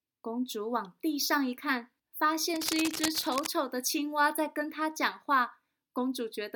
公主往地上一看，发现是一只丑丑的青蛙在跟她讲话。公主觉得